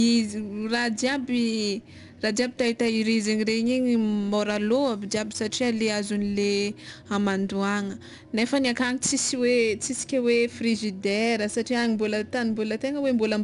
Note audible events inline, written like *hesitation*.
*hesitation* raha jiaby raha jiaby tahitahirizigny regny igny môra lo aby jiaby satria le azonle hamandoagna nefany ankagny tsisy hoe tsisy ke hoe frizidera satria any mbola tany mbola tegna hoe mbola